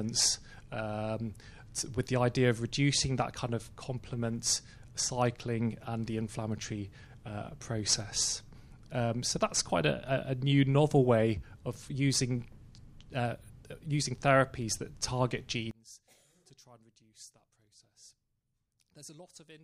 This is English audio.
um, with the idea of reducing that kind of complement cycling and the inflammatory uh, process. Um, so that's quite a, a, new novel way of using uh, using therapies that target genes to try and reduce that process. There's a lot of